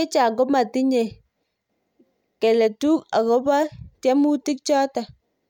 chechang komatinye keletuk akobo tiemutik chotok.